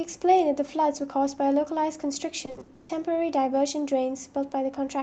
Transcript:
explained that the floods were caused by a localised constriction at temporary diversion drains built by the contractor